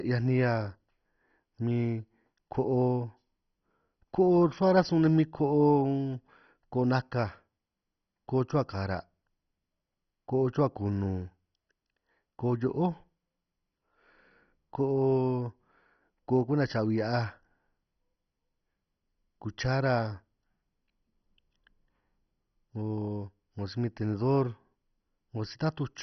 'hiaj nej nihia min ko'o ko'o chruhua ránj sun nej min ko'o ko'o nakaj, ko'o chruhua kara', ko'o chruhua konun, ko'o hio'ój, ko'o ko'o kwenta cha'hui' hia'aj, kuchara 'ngo si min tenedor, 'ngo si tatuj